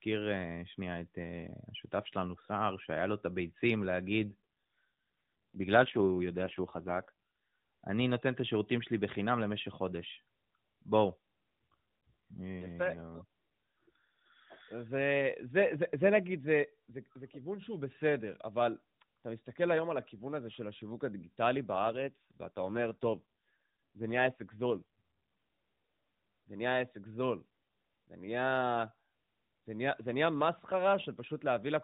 מזכיר אה, שנייה את אה, השותף שלנו, סער, שהיה לו את הביצים להגיד, בגלל שהוא יודע שהוא חזק, אני נותן את השירותים שלי בחינם למשך חודש. בואו. יפה. אה, זה, זה, זה, זה נגיד, זה, זה, זה כיוון שהוא בסדר, אבל אתה מסתכל היום על הכיוון הזה של השיווק הדיגיטלי בארץ, ואתה אומר, טוב, זה נהיה עסק זול. זה נהיה עסק זול. זה נהיה... זה נהיה, זה נהיה מסחרה של פשוט להביא